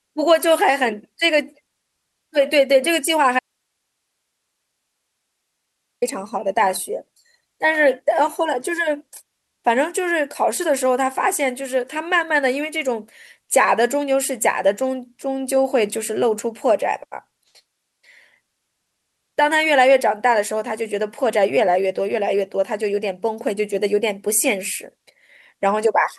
不过就还很这个，对对对，这个计划还常好的大学，但是呃后来就是，反正就是考试的时候，他发现就是他慢慢的，因为这种假的终究是假的，终终究会就是露出破绽嘛。当他越来越长大的时候，他就觉得破绽越来越多，越来越多，他就有点崩溃，就觉得有点不现实，然后就把